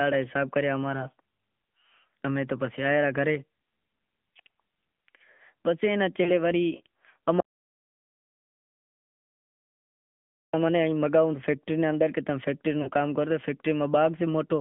حساب کریا پسے امیں آیا را گھرے پسے فون تمیں منگائوں فیکٹری نیں اندر فیکٹری میں باغ سے موٹو